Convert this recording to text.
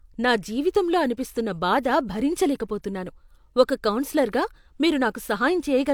నా జీవితంలో అనిపిస్తున్న బాధ భరించలేకపోతున్నాను, ఒక కౌన్సిలర్గా, మీరు నాకు సహాయం చేయగలరా?